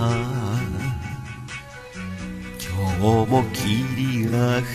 今日も霧が